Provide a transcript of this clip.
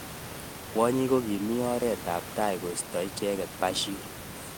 Kwonyik kokimi oret ab tai koisto icheket Bashir.